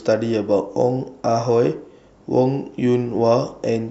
study about Ong Ah Hoi Wong Yoon Wah and